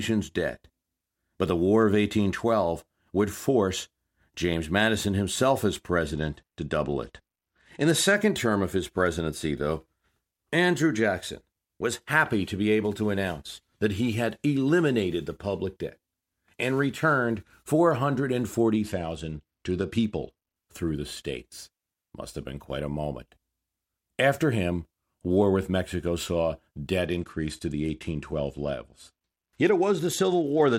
nation's debt, but the War of 1812 would force James Madison himself as president to double it. In the second term of his presidency, though, Andrew Jackson was happy to be able to announce that he had eliminated the public debt and returned 440,000 to the people through the states. Must have been quite a moment. After him, war with Mexico saw debt increase to the 1812 levels. Yet it was the Civil War that